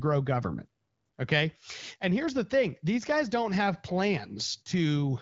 grow government? Okay. And here's the thing these guys don't have plans to